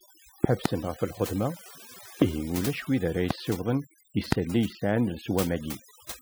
ḥebsen ɣef lxedma, ihi ulac wid ara yessiwḍen isali yeɛnan leswam-agi.